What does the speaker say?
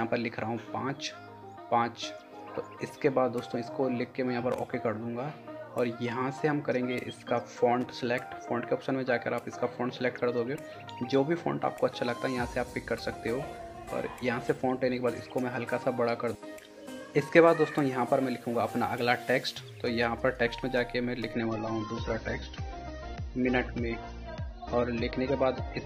पर लिख रहा हूँ पाँच पाँच तो इसके बाद दोस्तों इसको लिख के मैं यहाँ पर ओके कर दूँगा और यहाँ से हम करेंगे इसका फ़ॉन्ट सेलेक्ट फ़ॉन्ट के ऑप्शन में जाकर आप इसका फ़ॉन्ट सेलेक्ट कर दोगे जो भी फ़ॉन्ट आपको अच्छा लगता है यहाँ से आप पिक कर सकते हो और यहाँ से फ़ॉन्ट लेने के बाद इसको मैं हल्का सा बड़ा कर दूँ इसके बाद दोस्तों यहाँ पर मैं लिखूँगा अपना अगला टेक्स्ट तो यहाँ पर टेक्स्ट में जाके मैं लिखने वाला हूँ दूसरा टेक्स्ट मिनट में और लिखने के बाद इस